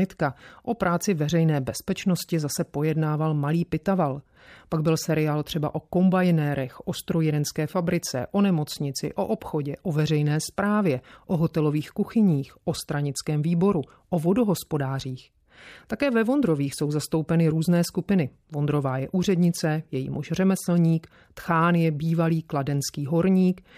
Sanitka. O práci veřejné bezpečnosti zase pojednával Malý Pitaval. Pak byl seriál třeba o kombajnérech, o strojírenské fabrice, o nemocnici, o obchodě, o veřejné správě, o hotelových kuchyních, o stranickém výboru, o vodohospodářích. Také ve Vondrových jsou zastoupeny různé skupiny. Vondrová je úřednice, její muž řemeslník, Tchán je bývalý kladenský horník,